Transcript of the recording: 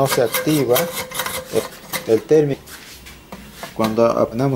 no se activa el térmico cuando presionamos